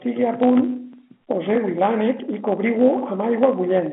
estigui a punt, poseu-hi l'ànec i cobriu-ho amb aigua bullent.